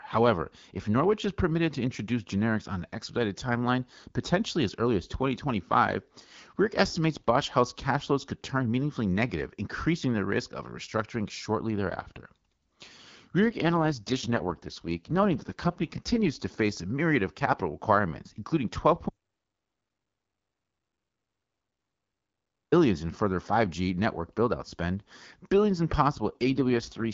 However, if Norwich is permitted to introduce generics on an expedited timeline, potentially as early as 2025, Reorg estimates Bausch Health's cash flows could turn meaningfully negative, increasing the risk of a restructuring shortly thereafter. Reorg analyzed Dish Network this week, noting that the company continues to face a myriad of capital requirements, including $12.75 billions in further 5G network buildout spend, billions in possible AWS3